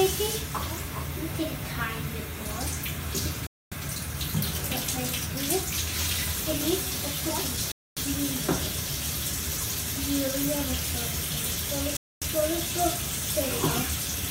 tasty? You take a tiny bit more. It needs a short You have a short Go, let's go, let's go. There you go.